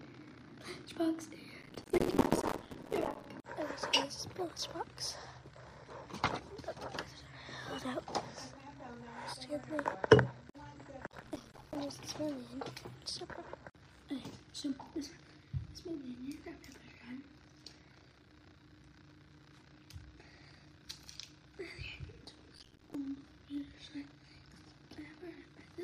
Lunchbox and Lady Himself. They're back. Okay, oh, so this is my lunchbox. Hold out. Stanley there's this million. So, okay, so this, this million is not that better run.